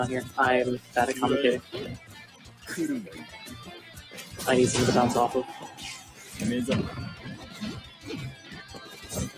on here. I'm bad at commentating. I need something to bounce off of.